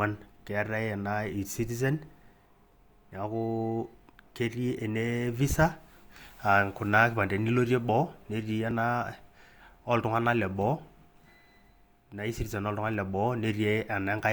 amu eetae [cs[E citizen, neeku ketii ene Visa aa Kuna kipandeni ilotie boo netii ena oltunganak leboo tena kesitizen leboo netii enankae